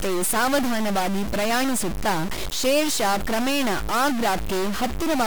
ಜೊತೆ ಸಾವಧಾನವಾಗಿ ಪ್ರಯಾಣಿಸುತ್ತಾ, ಶೇರ್ ಷಾ ಕ್ರಮೇಣ ಆಗ್ರಾಕ್ಕೆ